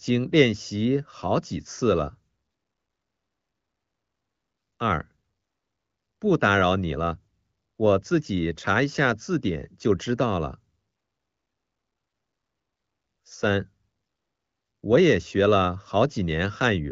经练习好几次了。二，不打扰你了，我自己查一下字典就知道了。三。我也学了好几年汉语